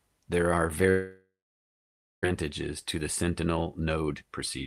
There are various advantages to the sentinel node procedure.